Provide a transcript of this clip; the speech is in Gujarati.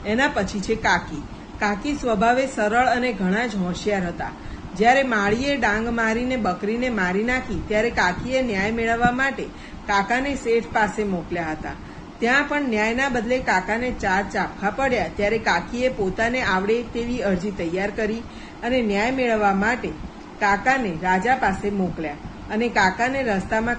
એના પછી છે કાકી કાકી સ્વભાવે સરળ અને ઘણા જ હોશિયાર હતા જ્યારે માળીએ ડાંગ મારીને બકરીને મારી નાખી ત્યારે કાકીએ ન્યાય મેળવવા માટે કાકાને શેઠ પાસે મોકલ્યા હતા ત્યાં પણ ન્યાયના બદલે કાકાને ચાર ચાપખા પડ્યા ત્યારે કાકીએ પોતાને આવડે તેવી અરજી તૈયાર કરી અને ન્યાય મેળવવા માટે કાકાને રાજા પાસે મોકલ્યા અને કાકાને રસ્તામાં